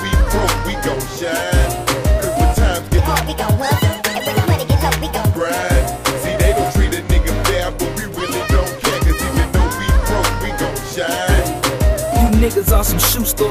we broke, we gon' shine. Cause when times get hard, we gon' hustle. And when the money get low, we gon' grind. niggas are some shoe store